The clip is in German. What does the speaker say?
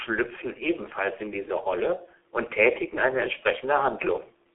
"schlüpfen" ebenfalls in diese Rolle und tätigen eine entsprechende Handlung.